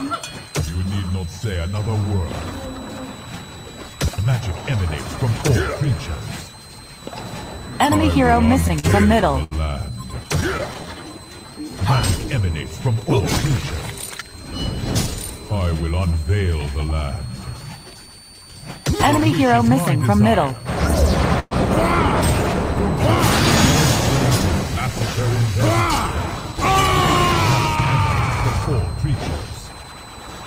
You need not say another word. Magic emanates from all creatures. Enemy hero missing from middle. Magic emanates from all creatures. I will unveil the land. Enemy hero missing from middle. You